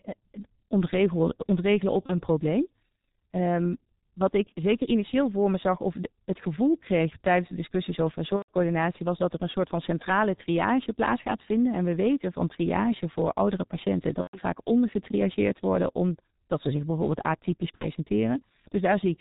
eh, ontregelen, ontregelen op een probleem. Um, wat ik zeker initieel voor me zag of het gevoel kreeg tijdens de discussies over zorgcoördinatie, was dat er een soort van centrale triage plaats gaat vinden. En we weten van triage voor oudere patiënten dat vaak ondergetriageerd worden omdat ze zich bijvoorbeeld atypisch presenteren. Dus daar zie ik